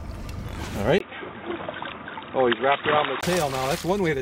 All right. Oh, he's wrapped around the tail now. That's one way to